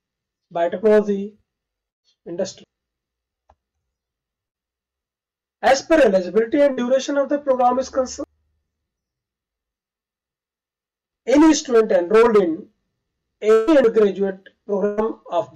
biotechnology industry. As per eligibility and duration of the program is concerned, any student enrolled in any undergraduate program of